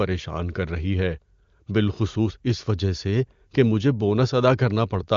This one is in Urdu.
پریشان کر رہی ہے بالخصوص اس وجہ سے کہ مجھے بونس ادا کرنا پڑتا